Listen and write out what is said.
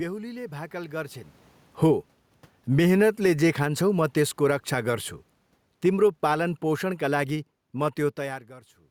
बेहुलीले भाकल गर्छिन्, 'हो, मेहनतले जे खान्छौ, म त्यसको रक्षा गर्छु, तिम्रो पालनपोषणका लागि म त्यो तयार गर्छु।'